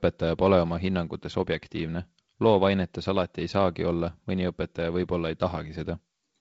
õpetaja pole oma hinnangutes objektiivne - loovainetes alati ei saagi olla, mõni õpetaja võib-olla ei tahagi seda.